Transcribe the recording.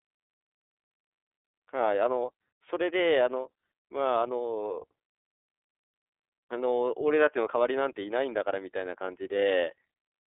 はい。あの、それで、あの、まあ、あの、あの、俺たちの代わりなんていないんだからみたいな感じで、